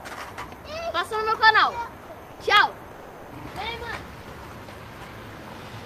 Passa no meu canal.